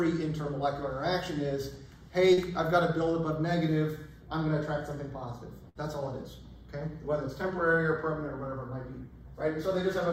intermolecular interaction is, hey, I've got to build of negative, I'm going to attract something positive. That's all it is, okay? Whether it's temporary or permanent or whatever it might be, right? And so they just have